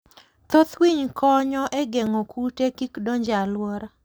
Thoth winy konyo e geng'o kute kik donj e alwora.